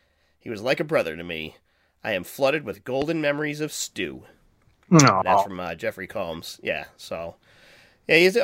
He was like a brother to me. I am flooded with golden memories of Stew. That's from uh, Jeffrey Combs. Yeah, so yeah, he's.